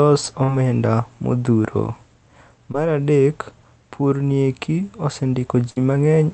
omenda ma odhuro. Mar adek, purni eki osendiko ji mang'eny